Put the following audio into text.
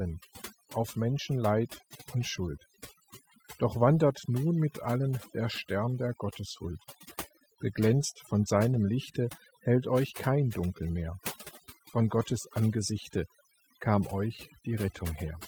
auf Menschenleid und Schuld. Doch wandert nun mit allen der Stern der Gotteshuld. Beglänzt von seinem Lichte hält euch kein Dunkel mehr. Von Gottes Angesichte kam euch die Rettung her.